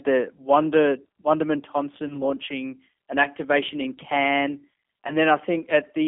the Wonder Wunderman Thompson launching an activation in Cannes. And then I think at